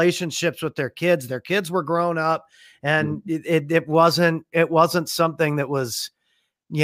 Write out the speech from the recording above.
relationships with their kids. Their kids were grown up, and mm -hmm. it, it wasn't it wasn't something that was, you